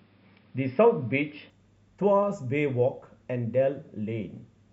The South Beach Tuas Bay Walk and Dell Lane